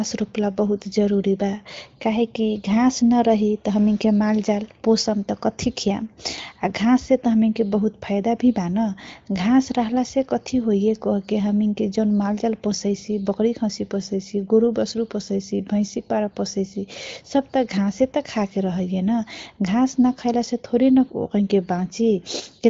रोपला बहुत जरूरी वा यि घास नरही त मालजाल पोस्म कति खि्याम? आ घाससे बहुत फैइदा भी बा न घास रहला से कथी घेइए कहके जौन मालजाल पोछेसी ब्रकी खसी गोरु वसरु पोछैछि भैसी पारा पोन्छैसी सब त घास त खाँ के रहैए न । घाँस नखएलासे थोरे न ओकैनके वाँची